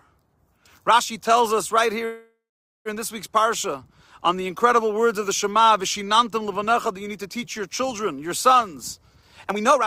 Rashi tells us right here in this week's Parsha, on the incredible words of the Shema, Vishinantam Levanacha, that you need to teach your children, your sons, and we know,